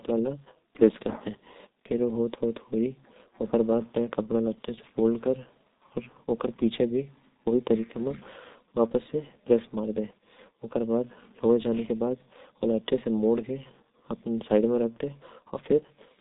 प्रैस मार फिर। ओकर पीछे भी वही तरीका म प्रेस कर। ओकर बाद पेंट ला बगल मा रख दे। आऊ